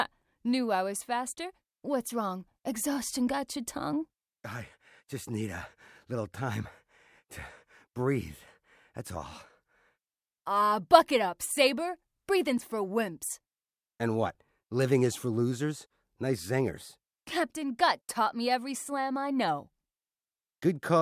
Knew I was faster? What's wrong? Exhaustion got your tongue? I just need a little time to breathe. That's all. Ah, uh, buck it up, Saber. Breathing's for wimps. And what? Living is for losers? Nice zingers. Captain Gutt taught me every slam I know. Good cause